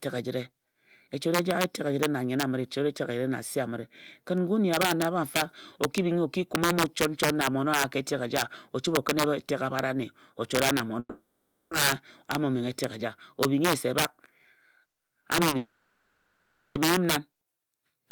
etek ejǝre na anyen amǝre, e chora etek ejǝre na ase amǝre. Kǝn ngun nyi a bha nna mfamfa, o ki bhing o mo chot nchot na mmon owa ke etek eja. O chǝbhe o kǝna etek abhare ane o chora na mmon oba a mo menghe etek eja. O bhing ye bak a mo menghe mme n yim nan